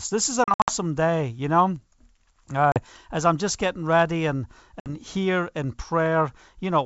This is an awesome day, you know. Uh, as I'm just getting ready and, and here in prayer, you know,